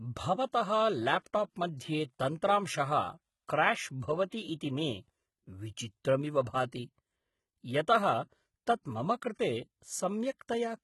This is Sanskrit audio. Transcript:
भवतः ल्याप्टाप् मध्ये तन्त्रांशः क्र्याश् भवति इति मे विचित्रमिव भाति, यतः तत् मम कृते सम्यक्तया